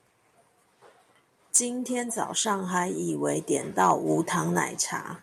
今天早上還以為點到無糖奶茶